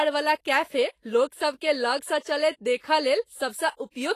cafe लोकसभ केँ लगसँ चलैत देखयलेल सबसँ उपयुक्त